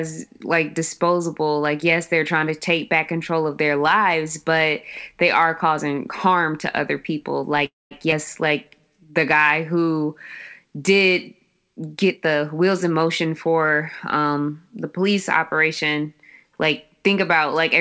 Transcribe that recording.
as like disposable. Like, yes, they're trying to take back control of their lives, but they are causing harm to other people. Like, yes, like the guy who did get the wheels in motion for um, the police operation, like, think about like